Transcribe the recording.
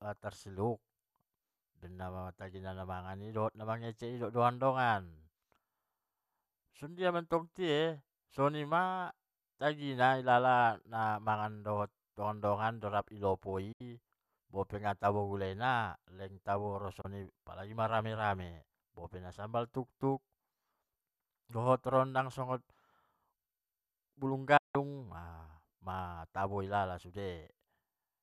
dohot ikan sale, bulung gadung na diduda, ima gule niba, pas nakkin kotu i parsuo dohot.